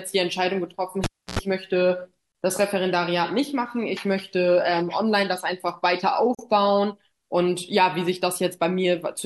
jetzt die Entscheidung getroffen, ich möchte das Referendariat nicht machen, ich möchte ähm, online das einfach weiter aufbauen. Und ja, wie sich das jetzt bei mir zu